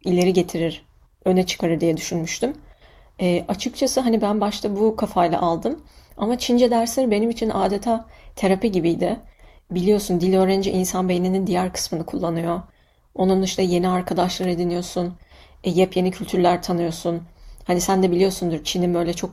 ileri getirir, öne çıkarır diye düşünmüştüm. Eee, açıkçası, hani, ben başta bu kafayla aldım ama Çince dersleri benim için adeta terapi gibiydi. Biliyorsun, dil öğrenince insan beyninin diğer kısmını kullanıyor. Onun dışında yeni arkadaşlar ediniyorsun, e, yepyeni kültürler tanıyorsun. Hani, sen de biliyorsundur, Çin'in böyle çok